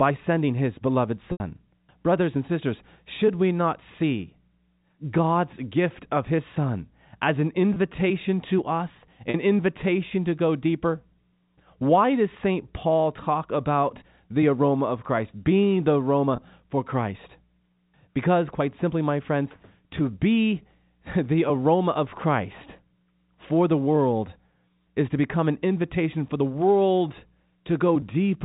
by sending his beloved Son. Brothers and sisters, should we not see God's gift of his Son as an invitation to us, an invitation to go deeper? Why does St. Paul talk about the aroma of Christ, being the aroma for Christ? Because, quite simply, my friends, to be the aroma of Christ for the world is to become an invitation for the world to go deeper